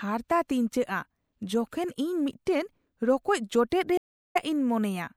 ᱦᱟᱨᱛᱟ ᱛᱤᱧᱡᱟᱹᱜᱼᱟ ᱡᱚᱠᱷᱮᱡ ᱤᱧ ᱢᱤᱫᱴᱟᱝ ᱨᱚᱠᱚᱡ ᱡᱚᱴᱮᱫ ᱨᱮᱭᱟᱜ ᱤᱧ ᱢᱚᱱᱮᱭᱟ ᱾